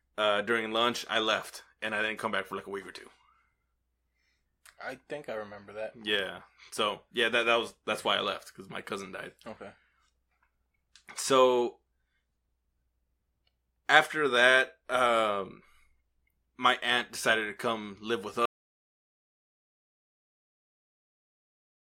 uh, during lunch, I left and I didn't come back for like a week or two. I think I remember that. Yeah. So yeah, that that was that's why I left because my cousin died. Okay. So after that, um, my aunt decided to come live with They